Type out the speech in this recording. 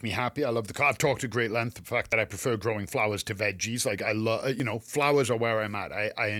me happy. I love the. I've talked at great length the fact that I prefer growing flowers to veggies. Like I love, you know, flowers are where I'm at. I, I